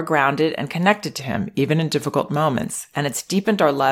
grounded and connected to him, even in difficult moments, and it's deepened our love